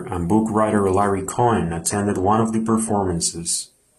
and book-writer Larry Cohen attended one of the performances.